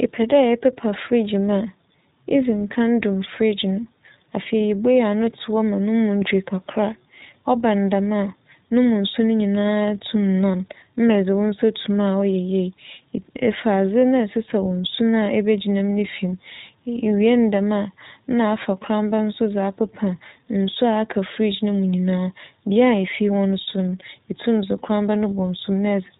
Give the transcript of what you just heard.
Epɛ dɛ epepa feegye mu a, idzi nkan dum freegye no. Afei, ibuei ano to hͻ ma no mu dwe kakra. ͻba no dɛm a no mu nsu no nyinaa tum nan ma edze wo nsa to mu a ͻyɛ yie. E- efra adze na esesaw nsu no a ebegyina mu no fi mu. I- iwie no dɛm a nna afa koramba so dze apepa nsu a aka freegye no mu nyinaa. bea ifi wͻ no nso no, itum dze korambano no bͻ nsu mu na